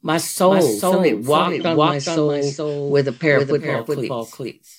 My soul, somebody walked on my soul with a pair of football cleats.